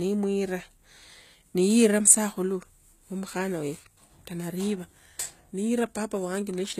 ni mwira ni yira musakhulu wo mukhana weru tana river. Niyira papa wanje neshiri